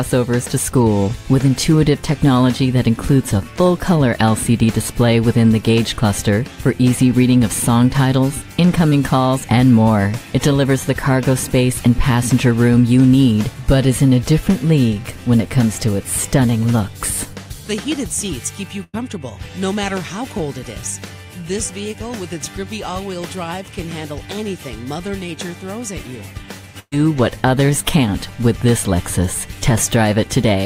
crossovers to school with intuitive technology that includes a full color LCD display within the gauge cluster for easy reading of song titles, incoming calls, and more. It delivers the cargo space and passenger room you need, but is in a different league when it comes to its stunning looks. The heated seats keep you comfortable no matter how cold it is. This vehicle with its grippy all-wheel drive can handle anything Mother Nature throws at you. Do what others can't with this Lexus. Test drive it today.